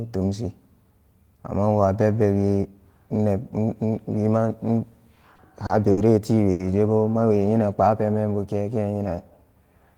temshi amma inwu bebbewi inne-in-in wima in habire tiwejebo mawe inan kpaa pemmembu keken inan